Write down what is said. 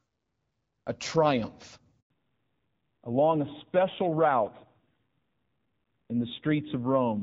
a triumph along a special route in the streets of Rome,